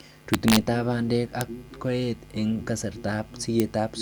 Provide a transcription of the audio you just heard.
Rutunetab bandeek ak koeet en kasartab sikeetab